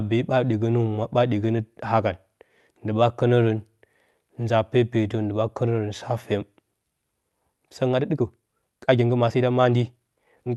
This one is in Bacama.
bee ɓa ɗyegənə humwa, ɓa ɗyegənə hakan, dɨ ɓa kənərən sa fyem. səngɨn adɨ ɗɨkə, a gyeng gə maase da mandye hɨn kana nəw